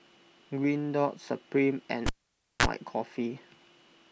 Green Dot Supreme and White Coffee